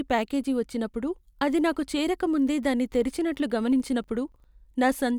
package వచ్చినప్పుడు, అది నాకు చేరకముందే దాన్ని తెరిచినట్లు గమనించినప్పుడు నా